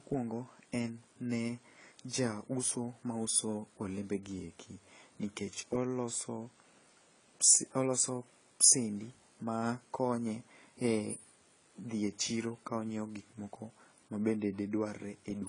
mokwongo en ne jauso ma uso olembegi eki nikech oloso oloso sendi makonye e dhi e chiro ka onyieo gikmoko mabende didwarre e duka